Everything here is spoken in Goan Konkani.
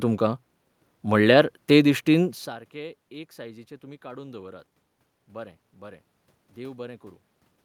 तुमकां? म्हणल्यार ते दिश्टीन सारके एक सायझीचे तुमी काडून दवरात. बरें बरें, देव बरें करूं,